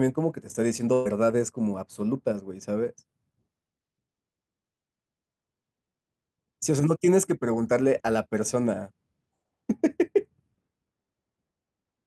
como que te está diciendo verdades como absolutas, güey, ¿sabes? Sí, o sea, no tienes que preguntarle a la persona,